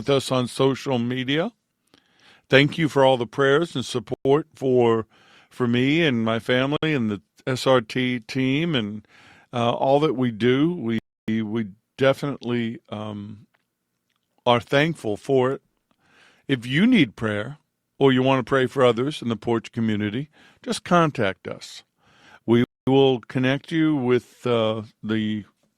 us on social media thank you for all the prayers and support for for me and my family and the SRT team and uh, all that we do. We we definitely um, are thankful for it. If you need prayer or you want to pray for others in the porch community, just contact us. We will connect you with uh, the